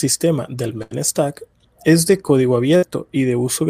subsistema del Mean stack es de código abierto y de uso